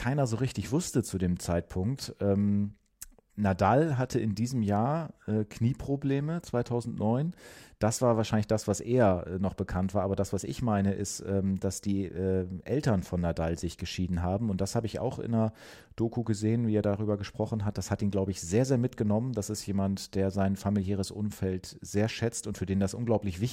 keiner so richtig wusste zu dem Zeitpunkt. Ähm, Nadal hatte in diesem Jahr äh, Knieprobleme 2009. Das war wahrscheinlich das, was eher äh, noch bekannt war. Aber das, was ich meine, ist, ähm, dass die äh, Eltern von Nadal sich geschieden haben. Und das habe ich auch in einer Doku gesehen, wie er darüber gesprochen hat. Das hat ihn, glaube ich, sehr, sehr mitgenommen. Das ist jemand, der sein familiäres Umfeld sehr schätzt und für den das unglaublich